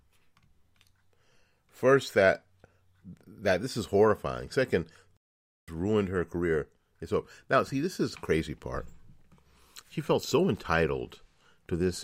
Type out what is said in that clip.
First, that that this is horrifying. Second, ruined her career. It's over. Now, see, this is the crazy part. She felt so entitled to this